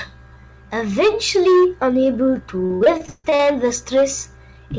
Eventually, unable to withstand the stress, it